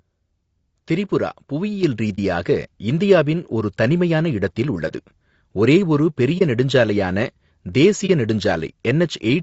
திரிபுரா புவியியல் ரீதியாக இந்தியாவின் ஒரு தனிமையான இடத்தில் உள்ளது, ஒரேயொரு பெரிய நெடுஞ்சாலையான தேசிய நெடுஞ்சாலை என்எச்எயிட்